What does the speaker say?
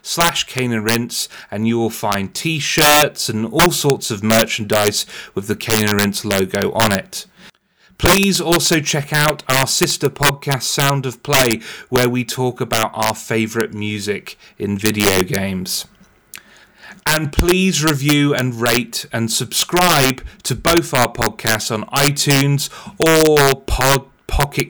slash Cane and Rinse and you will find t shirts and all sorts of merchandise with the Cane Rinse logo on it. Please also check out our sister podcast, Sound of Play, where we talk about our favourite music in video games. And please review and rate and subscribe to both our podcasts on iTunes or Pod. Pocket